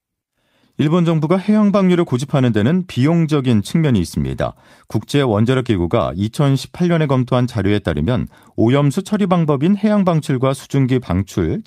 일본 정부가 해양 방류를 고집하는 데는 비용적인 측면이 있습니다. 국제 원자력 기구가 2018년에 검토한 자료에 따르면 오염수 처리 방법인 해양 방출과 수증기 방출,